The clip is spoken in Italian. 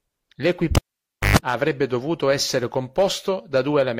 L'equipaggio avrebbe dovuto essere composto da due